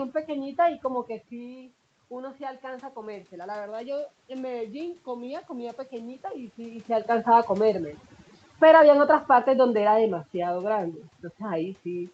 pequeñita y como que sí, uno sí alcanza a comérsela. La verdad yo en Medellín comía, comía pequeñita y sí, y sí alcanzaba a comerme pero habían otras partes donde era demasiado grande. Entonces ahí sí,